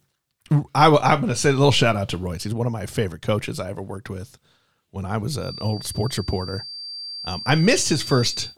I, am going to say a little shout out to Royce. He's one of my favorite coaches I ever worked with when I was an old sports reporter. Um, I missed his first.